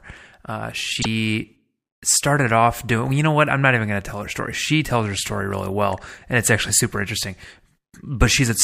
Uh, she started off doing, you know what? I'm not even going to tell her story. She tells her story really well, and it's actually super interesting. But she's a,